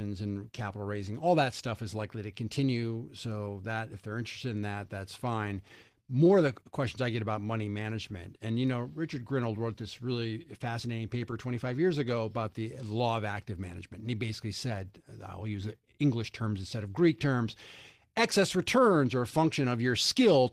and capital raising. All that stuff is likely to continue. So that if they're interested in that, that's fine more of the questions I get about money management. And, you know, Richard Grinold wrote this really fascinating paper 25 years ago about the law of active management. And he basically said, I'll use English terms instead of Greek terms, excess returns are a function of your skill